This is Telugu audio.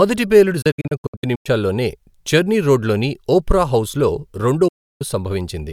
మొదటి పేలుడు జరిగిన కొద్ది నిమిషాల్లోనే చర్ని రోడ్లోని ఓప్రా హౌస్లో రెండో సంభవించింది.